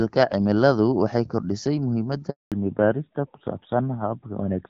cimiladu waxay kordhisay muhiimada cilmi baarista ku saabsan hababka wanaagsan